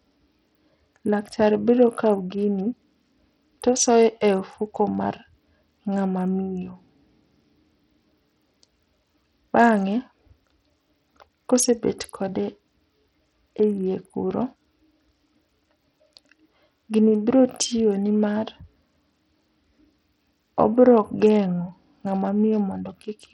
laktar biro kawo gino to osoye e ofuko mar nga ma miyo bang'e ka osebet kode e iye kuro gino biro tiyo ne mar obiro gengo ng'ama miyo mondo kik